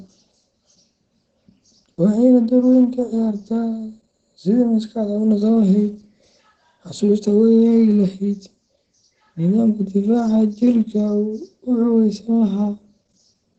waxayna door weyn ka ciyaartaa sidii maskaxdu u nasan lahayd, xusuusta u hagaagi lahayd, nidaamka difaaca jirka uu u xoogeysan lahaa,